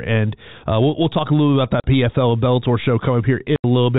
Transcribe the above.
and uh, we'll, we'll, talk a little bit about that PFL Bellator show coming up here in little bit.